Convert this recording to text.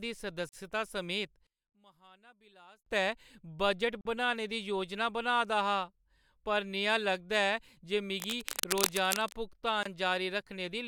दी सदस्यता समेत महाना बिल आस्तै बजट बनाने दी योजना बनाऽ दा हा, पर नेहा लगदा ऐ जे मिगी रोजाना भुगतान जारी रक्खने दी